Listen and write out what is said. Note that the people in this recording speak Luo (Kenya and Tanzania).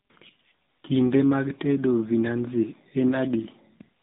kinde mag tedo vinanzi en adi